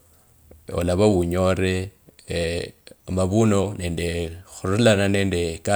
ola unyorw ee mavuno nende khurula nende ekasi